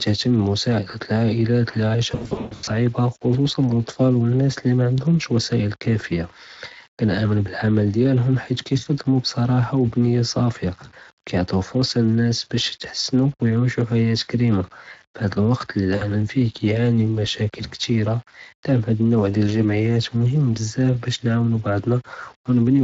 כּתְהְתַם בִּמְסָאעַדַה עָאִילָאת עַאיְשָה פִּצְּרוּף צְעִיבָּה חֻצוּסָאן אַטְפָאל וּנָאס לִי מָעְנדהוּמש וַסָאִל כָּאפִיָה. כּנְאָאמֶן בּלעַמַל דִיאַלְהוּם חִית כּיַחְדְמוּ בּצּרָאחָה וּנִיָה צָאפִיָה, כּיַעטוּ פֻרְצָה לִנָאס בּאש יִתְחַסְנוּ וּיְעִישוּ חְיַאה כְּרִימָא. פַהָאד אלוּקּת לִלעָאלֶם יַעָאנִי מן משָׁאקִּל כְּתִירָה, דאבָּא האד נוּע מן לגְ'מְעִיָאת מֻהִם בּזזאף לִאש נְעָאוְנוּ בּעְדְנָא וּנְבְּנִיוּ